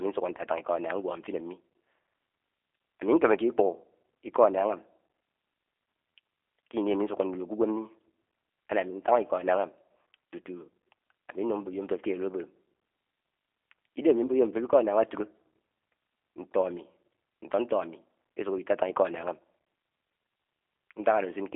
ami nsuke ntān iko annang ngwo nfin ami mmi. ámi nkemeke ikpoho iko ānnáng ami ke ini ami nsuke nlulu me ugwem mmi áná ámi ntan iko annang āmi tutu ami nnun'mboyo nfēp ke a'o'obod āmi. ldéhé ami nboyo nfep iko ānnāng atulo, ntōi āmi, ntór ntór ami esuk ewi ītatān iko ānnāng ami nták áde ásin me